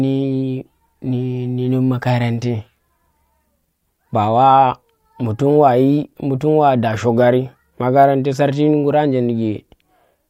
ndi ndi ndi makarante ba wa mbu tun wayi mbu tun wa da shogari makaranta sarchi ngur anje ndike